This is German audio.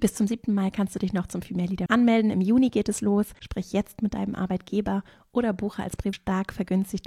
Bis zum 7. Mai kannst du dich noch zum Female Leadership anmelden. Im Juni geht es los. Sprich jetzt mit deinem Arbeitgeber oder buche als stark vergünstigten